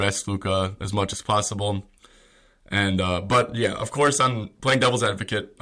rest Luka as much as possible and uh, but yeah, of course, I'm playing devil's advocate.